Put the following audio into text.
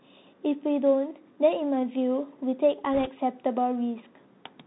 if we don't then in my view we take unacceptable risks